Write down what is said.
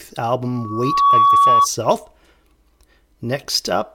album, Weight of the False Self. Next up,